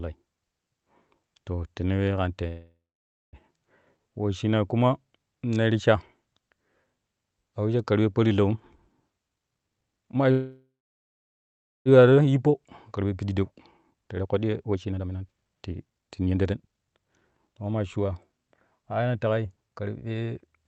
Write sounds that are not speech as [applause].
to tene we kan te wesshina kuma ne te sha a wujo karɓe parlawum ma yuwaro yippo karɓe pididau tere koɗɗi ye wesshnina ta mun ti ti niyonderen mamma shuwa kaa yene leƙa kari [hesitation]